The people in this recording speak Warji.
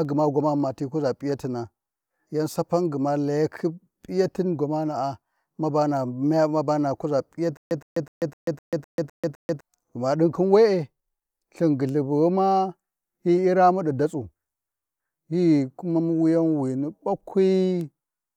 gma ma mati kuʒa p’iyatina yan sapan gma kuzakhi p’iyatin gwamana’a, ma bana mya mabana kuʒa p’iyati gma ɗin khin we-e, Lthin gyullhu ghima, hyi iramu ɗi datsu, hyi kumamu wuyan wini ɓakwi,